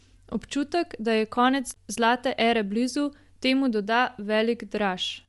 Občutek, da je konec zlate ere blizu, temu doda velik draž.